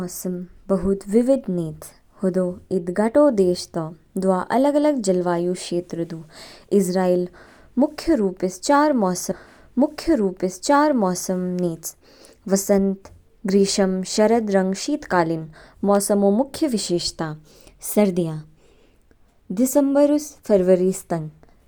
मौसम बहुत विविध निच, ईद घाटो देश तौ, दवा अलग अलग जलवायु क्षेत्र दु। इस्राएल मुख्य रूपस चार मौसम निच, वसंत, ग्रीष्म, शरद रंग शीतकालीन। मौसम ऊ मुख्य विशेषता, सर्दियाँ, दिसंबर स फरवरीस तंग,